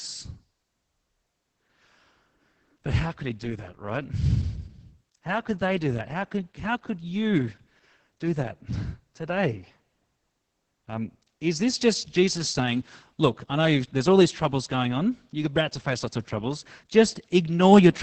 But how could he do that, right? How could they do that? How could, how could you do that today? Um, is this just Jesus saying, Look, I know there's all these troubles going on. You're about to face lots of troubles. Just ignore your